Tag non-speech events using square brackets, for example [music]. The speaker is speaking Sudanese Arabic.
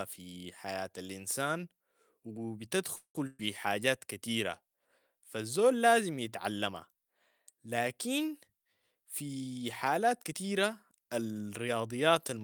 في حياة الانسان و بتدخل في حاجات كتيرة، فالزول لازم يتعلمها، لكن في [hesitation] حالات كتيرة الرياضيات